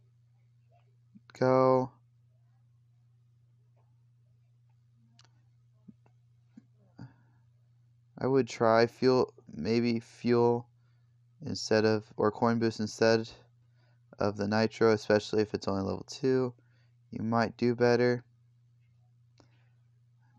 Go. I would try fuel, maybe fuel instead of, or coin boost instead of the nitro, especially if it's only level 2. You might do better.